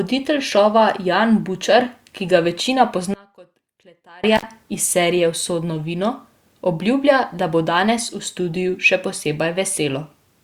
Voditelj šova Jan Bučar, ki ga večina pozna kot kletarja iz serije Usodno vino, obljublja, da bo danes v studiu še posebej veselo.